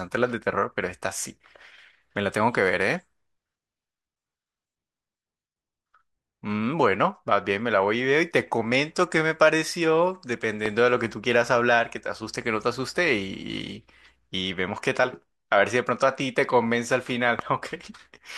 las de terror, pero esta sí. Me la tengo que ver, ¿eh? Mm, bueno, más bien me la voy y veo y te comento qué me pareció, dependiendo de lo que tú quieras hablar, que te asuste, que no te asuste y, y, y vemos qué tal. A ver si de pronto a ti te convence al final, ¿ok?